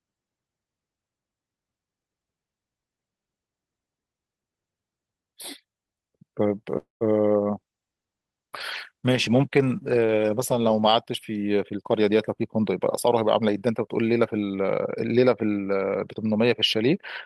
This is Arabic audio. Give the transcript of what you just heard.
طب آه ماشي ممكن آه مثلا لو ما قعدتش في في القريه ديت لو في فندق يبقى اسعاره هيبقى عامله ايه ده انت بتقول ليله في ال- الليله في ال- ب 800 في الشاليه